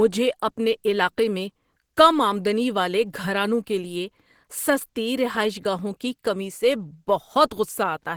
مجھے اپنے علاقے میں کم آمدنی والے گھرانوں کے لیے سستی رہائش گاہوں کی کمی سے بہت غصہ آتا